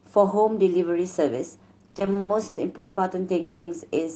for home delivery service the most important things is